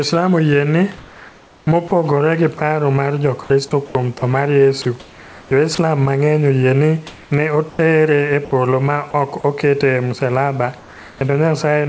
Jo-Islam oyie ni, mopogore gi paro mar Jokristo kuom tho mar Yesu, Jo-Islam mang'eny oyie ni ne otere e Polo ma ok okete e msalaba kendo Nyasaye